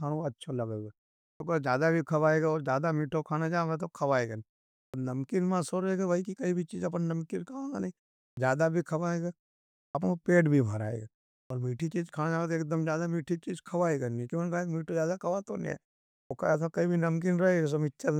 खानों अच्छो लगेगा। क्योंकि ज़्यादा भी ख़वाएगा और ज़्यादा मिठो खाने जाएगा तो ख़वाएगा। नमकिन मां सो रहेगा कि कैवी चीज अपना नमकिन ख़वाएगा नहीं। ज़्यादा भी ख़वाएगा अपना पेड़ भी ख़वाएगा और मिठी चीज खाने जाएगा तो ज़्यादा मिठी चीज ख़वाएगा नहीं। क्योंकि मिठो ज़्यादा